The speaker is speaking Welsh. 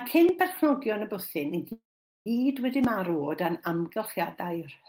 Mae cyn perchenogion y bwthyn i gyd wedi marw o dan amgylchiadau